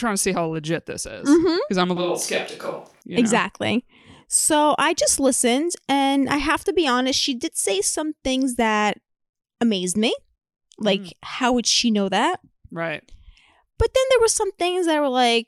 trying to see how legit this is because mm-hmm. i'm a little skeptical you know? exactly so i just listened and i have to be honest she did say some things that amazed me like mm. how would she know that right but then there were some things that were like